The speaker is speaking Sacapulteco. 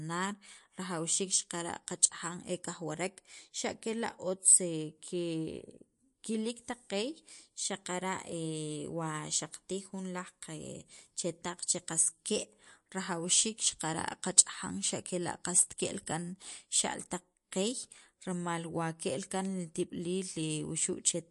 qasanar, rajawxiik xaqara' qach'ajan ee kajwarek xa' kela' otz ke kilik taq qeey xaqara' wa xaqatij jun laj qe chetaq che qas ke' rajawxiik xaqara' qach'ajan xa' kela' qas ke'l kan xa'l taq qeey rimal wa ke'l kaan tib'iliil wuxu' chetaq